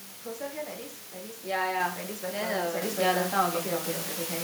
closer can like this like this like this better is like this better okay okay okay can can